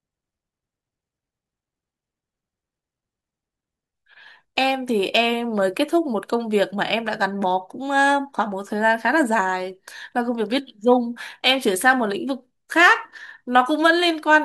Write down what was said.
Em thì em mới kết thúc một công việc mà em đã gắn bó cũng ờ, khoảng một thời gian khá là dài là công việc viết nội dung. Em chuyển sang một lĩnh vực khác, nó cũng vẫn liên quan